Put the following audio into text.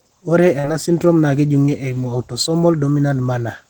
Ore ena syndrome naa kejung'I eimu autosomal dominant manner.